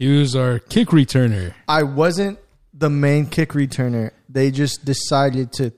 He was our kick returner. I wasn't the main kick returner. They just decided to